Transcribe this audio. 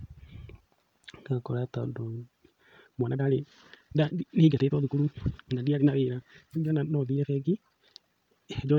ũgakora tondũ mwana ndarĩ nĩaigatĩtwo thukuru na ndiarĩ na wĩra, rĩu ngĩona no thiire bengi, njoe